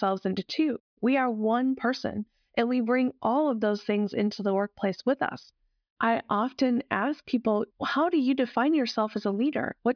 ourselves into two. We are one person and we bring all of those things into the workplace with us. I often ask people, how do you define yourself as a leader? What